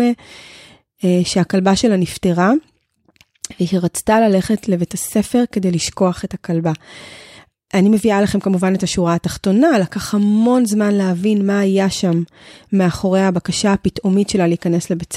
אה, שהכלבה שלה נפטרה, והיא רצתה ללכת לבית הספר כדי לשכוח את הכלבה. אני מביאה לכם כמובן את השורה התחתונה, לקח המון זמן להבין מה היה שם מאחורי הבקשה הפתאומית שלה להיכנס לבית